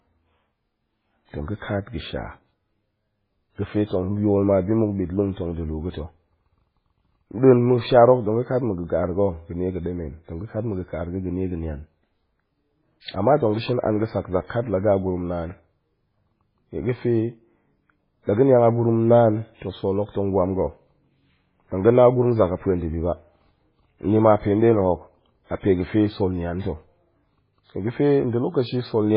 tong ga̱ kat ga̱sha ga̱fe tong yool ma bimuk nɓitlung tong da̱ luu ga̱ ta̱. nɗin ma̱shaar hok tong ga̱ kat ma̱ kaar ga̱ ga̱ nie ga̱ ɗemen, tong ga̱ kat ma̱ ga̱ kaar ga̱ ga̱ ɗie ga̱ nian, ama tong ga̱ shin an ga̱ sak zak kat ga̱ a gurum naan, nie ga̱ fe la ga̱ wan a gurum naan, toh sool hok tong gwam ga̱, tong ga̱ na gurum zak a pue ndibi ba. ni ma pe nɗe na̱ ho a pe ga̱ fe sool nian to. nie ga̱ fe nda̱ lokashi, sool